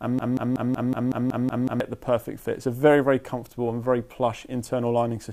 get the perfect fit. It's a very, very comfortable and very plush internal lining